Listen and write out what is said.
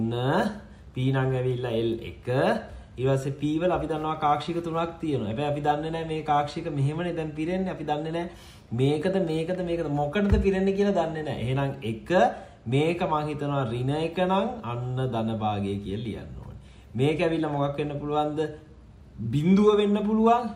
3 පීනං ඇවිල්ලා එල් එක ඉවස පීවල අපි දන්නවා කාක්ෂික තුනක් තියෙනවා හැබැයි අපි දන්නේ නැහැ මේ කාක්ෂික මෙහෙමනේ දැන් පිරෙන්නේ අපි දන්නේ නැහැ මේකද මේකද මේකද මොකටද පිරෙන්නේ කියලා දන්නේ නැහැ එහෙනම් එක මේක මං හිතනවා ඍණ එක නම් අන්න ධන භාගය කියලා ලියන්න ඕනේ මේක ඇවිල්ලා මොකක් වෙන්න පුළුවන්ද බිඳුව වෙන්න පුළුවන්